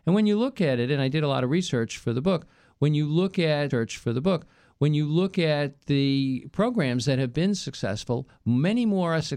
And when you look at it, and I did a lot of research for the book, when you look at the programs that have been successful, many more are